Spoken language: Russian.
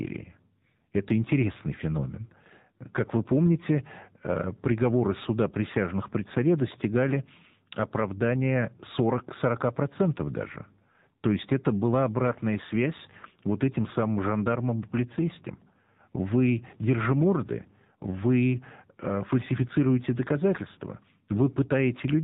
империи. Это интересный феномен. Как вы помните, э, приговоры суда присяжных при царе достигали оправдания 40, 40% даже. То есть это была обратная связь вот этим самым жандармам и полицейским. Вы держиморды, вы э, фальсифицируете доказательства, вы пытаете